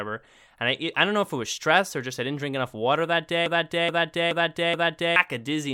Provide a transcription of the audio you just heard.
whatever. And I I don't know if it was stress or just I didn't drink enough water that day, attack of dizziness